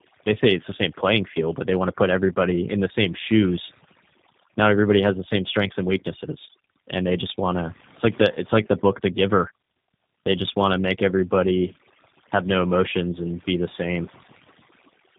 they say it's the same playing field but they want to put everybody in the same shoes not everybody has the same strengths and weaknesses and they just want to it's like the it's like the book the giver they just want to make everybody have no emotions and be the same